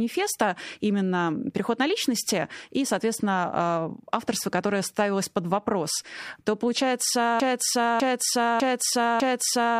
манифеста, именно переход на личности и, соответственно, э, авторство, которое ставилось под вопрос, то, получается,